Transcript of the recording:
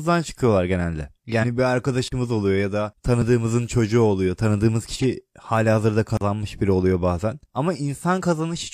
çıkıyorlar genelde. Yani bir arkadaşımız oluyor ya da tanıdığımızın çocuğu oluyor. Tanıdığımız kişi hali hazırda kazanmış biri oluyor bazen. Ama insan kazanışı